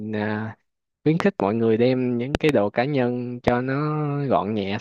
à, khuyến khích mọi người đem những cái đồ cá nhân cho nó gọn nhẹ